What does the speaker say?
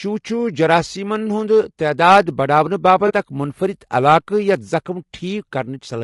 چھُ جراسِیٖمَن ہٕنٛز تعٲداد بڑاونہٕ باپتھ اکھ مُنفَرِد علاقہٕ، یَتھ زخم ٹھیک کرنٕچ